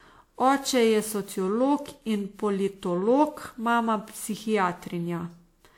Oče je sociolog in politolog, mama psihiatrinja.